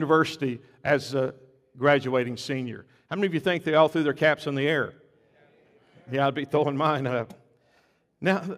university as a graduating senior. How many of you think they all threw their caps in the air? Yeah, I'd be throwing mine up. Now,